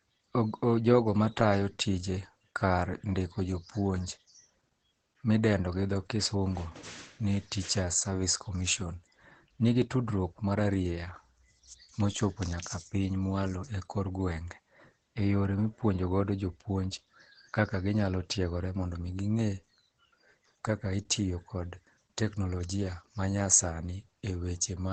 jogo matayo tije kar ndiko jopuonj midendo gi dho kisungu ni teacher service comission nigi tudruok mararieya mochopo nyaka piny mwalo e kor gwenge e yore mipuonjo godo jopuonj kaka ginyalo tiegore mondo mi ging'e kaka itiyo kod teknolojia ma nya sani e weche